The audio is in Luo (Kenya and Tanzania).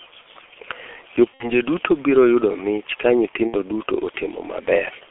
Jopuonje duto biro yudo mich ka nyithindo duto otimo maber.